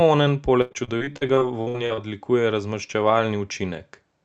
Limonen poleg čudovitega vonja odlikuje razmaščevalni učinek.